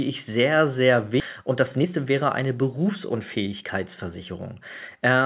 ich sehr, sehr Und das nächste wäre eine Berufsunfähigkeitsversicherung.